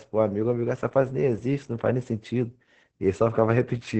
pro amigo, amigo, essa frase nem existe, não faz nem sentido. E ele só ficava repetindo.